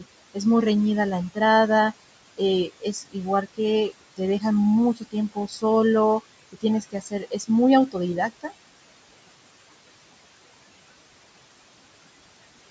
es muy reñida la entrada, eh, es igual que te dejan mucho tiempo solo, te tienes que hacer, es muy autodidacta.